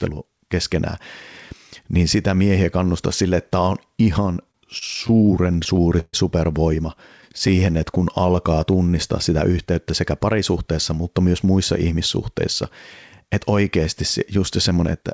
keskenään, niin sitä miehiä kannustaa sille, että tämä on ihan suuren suuri supervoima siihen, että kun alkaa tunnistaa sitä yhteyttä sekä parisuhteessa, mutta myös muissa ihmissuhteissa, että oikeasti just semmoinen, että